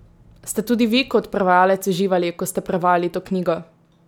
Ste tudi vi kot prevajalec uživali, ko ste prevajali to knjigo?